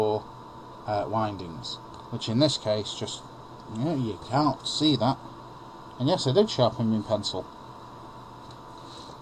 your uh, windings, which in this case just yeah, you can't see that. And yes, I did sharpen my pencil.